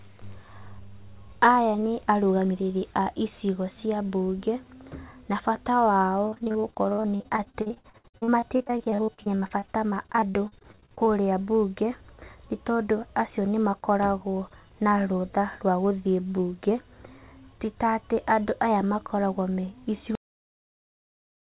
Aya nĩ arũgamĩriri a icigo cia mbunge, na bata wao nĩgũkorwo nĩ atĩ nĩmateithagia gũkinyia mabata ma andũ kũrĩa mbunge, nĩtondũ acio nĩmakoragwo na rũtha rwa gũthiĩ mbunge, ti tatĩ andũ aya makoragwo me icigo,